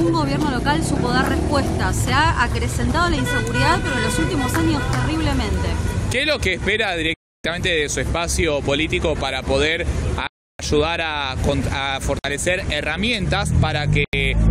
gobierno local supo dar respuesta. Se ha acrecentado la inseguridad, pero en los últimos años terriblemente. ¿Qué es lo que espera directamente de su espacio político para poder ayudar a, fortalecer herramientas para que